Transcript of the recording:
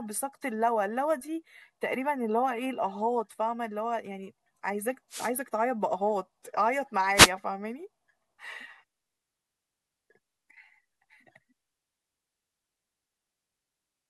بثقة اللوى اللوى دي تقريبا اللي هو ايه الاهات فاهمة اللي هو يعني عايزك عايزك تعيط باهات عيط معايا فاهماني